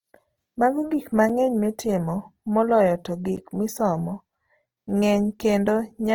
Mago gik mang'eng' mitimo, moloyo to gik misomo ng'eng' kendo